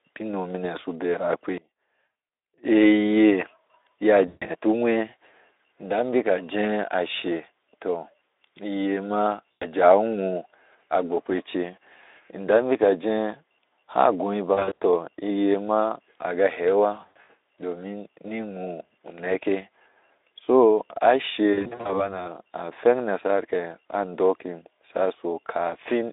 bin ewɔɔ mine shubera akpea inye yaje tuwe indan bik ajee ashe, tɔ iyema ajewi inwɔɔ agbopeace indan bik ajee ha goo ba iyema aga hewa domin ni ewo uneke so ashe nimaabana afeŋ nasar ke adɔkim sosa kafin